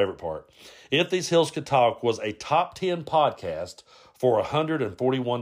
favorite part. If these hills could talk was a top 10 podcast for 141